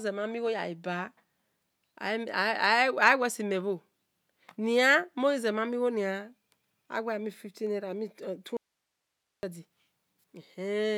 mhan miemhan nia mughi mi fifty naira, two naira